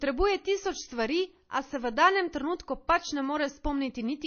Potrebuje tisoč stvari, a se v danem trenutku pač ne more spomniti niti